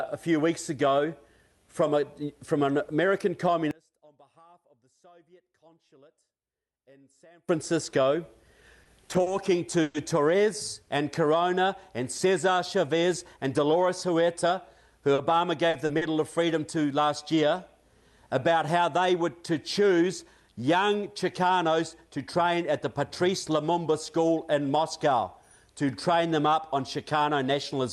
a few weeks ago from, a, from an American communist on behalf of the Soviet consulate in San Francisco talking to Torres and Corona and Cesar Chavez and Dolores Huerta who Obama gave the Medal of Freedom to last year, about how they were to choose young Chicanos to train at the Patrice Lumumba School in Moscow to train them up on Chicano nationalism.